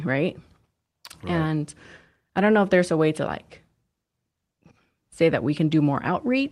right? right. And I don't know if there's a way to like say that we can do more outreach